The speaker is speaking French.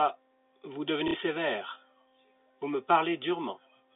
vous devenez sévère !… vous me parlez durement.